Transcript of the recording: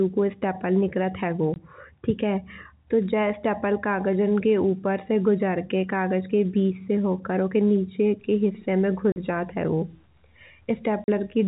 को स्टेपल निकालत हैगो। जा स्टेपल कागज़न के ऊपर से गुजर के कागज़ के बीच से होकर उके नीचे के हिस्से में घुस जात हैगो। स्टेपलर की